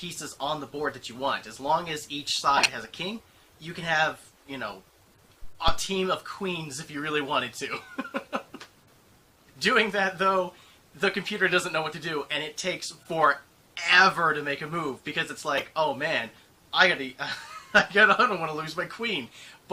pieces on the board that you want. As long as each side has a king, you can have, you know, a team of queens if you really wanted to. Doing that, though, the computer doesn't know what to do, and it takes forever to make a move because it's like, oh man, I gotta, I gotta, I don't want to lose my queen.